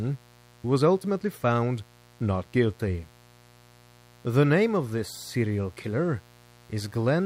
who was ultimately found not guilty. The name of this serial killer is Glen